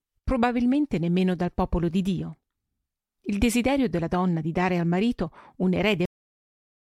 probabilmente nemmeno dal popolo di Dio. Il desiderio della donna di dare al marito un erede